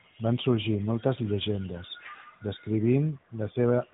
van sorgir moltes llegendes, descrivint la seva